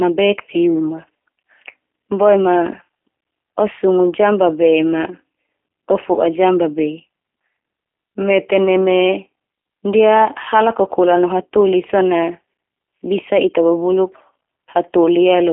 ma bek nai uma. Boe ma o sungu jam babe ma o fo'a jam babe. Mete neme ndia hala kokola no hatoli so na bisa ita bubuluk hatoli ia